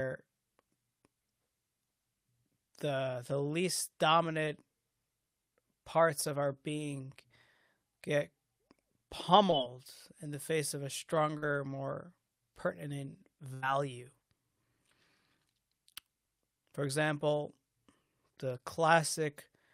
the the least dominant parts of our being get pummeled in the face of a stronger, more pertinent value. For example, the classic